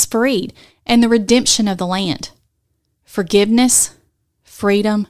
freed, and the redemption of the land. Forgiveness, freedom,